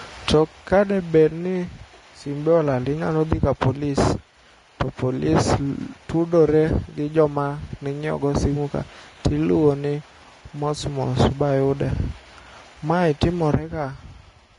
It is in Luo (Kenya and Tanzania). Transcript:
To kadebedni simbe olal tinyalodhi ka polis to polis tudore gi joma ninyiego simuka tiluoni mosmos bayude. Mae timorega